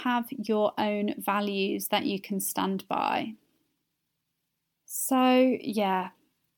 have your own values that you can stand by. So, yeah,